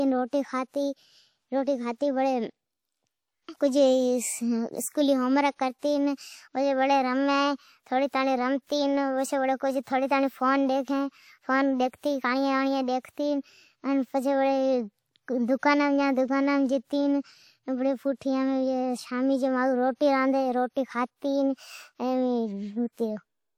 پچھے اسکولی جا ھوم ورک کرتی تھوڑئ تائین رمین پچھے تھوڑی تائین فون ڈکھی کاڑیا ڈجیا ڈکھین چھے پچھے دکان نا مین جان چھے بڑی پوٹھے آوین شام مین جی مائو روٹیا رادی روٹیا کھلتے نوتے رھون